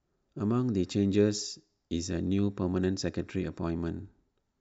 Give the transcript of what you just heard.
among the changes is A new permanent secretary appointment